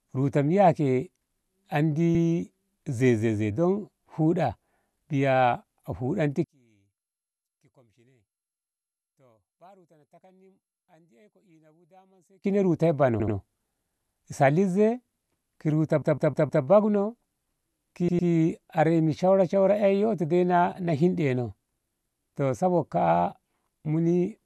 Ruta biya te andi zai- zai- zai don huda biya hudanti ki komshine toh ta ruta takanni ko an ei ko ina bu dama sai kine ruta yo banoh salis ei ki ruta babno ki are ma shaura shaura ei yoto dai na hinde no toh sabok ka. a muni